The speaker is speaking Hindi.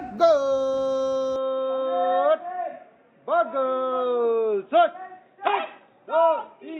गोट बगल सच दो तीन